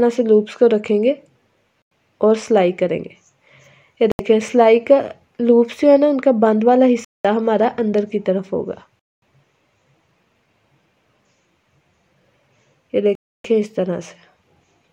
से लूप्स को रखेंगे और सिलाई करेंगे ये देखें सिलाई का लूप्स जो है ना उनका बंद वाला हिस्सा हमारा अंदर की तरफ होगा ये देखिए इस तरह से